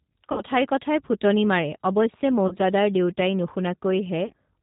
কথাই কথাই ফুটনি মাৰে অৱশ্যে মৌজাদাৰ দেউতাই নুশুনাকৈ হে